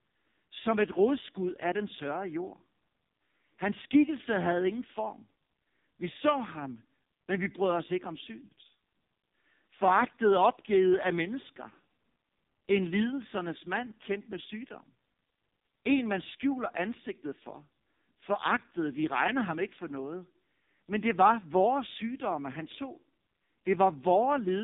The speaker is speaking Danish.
som et rodskud af den tørre jord. Hans skikkelse havde ingen form. Vi så ham, men vi brød os ikke om synet. Foragtet og opgivet af mennesker. En lidelsernes mand kendt med sygdom. En man skjuler ansigtet for. Foragtet, vi regner ham ikke for noget. Men det var vores sygdomme, han så. Det var vores